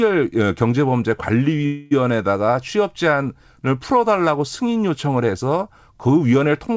특별 예, 경제범죄 관리위원회에다가 취업 제한을 풀어달라고 승인 요청을 해서 그 위원회를